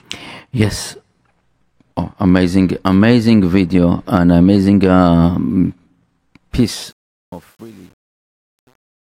Yes. Oh, amazing, amazing video, and amazing um, piece of really true